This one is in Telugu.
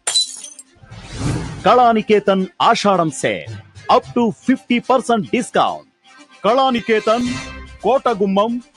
Kalaniketan Ashadham sale up to fifty percent discount Kalaniketan Kotagummam